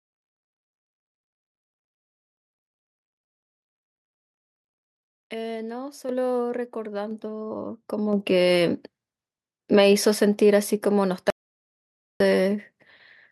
Eh, no, solo recordando como que me hizo sentir así como nostálgica. Entonces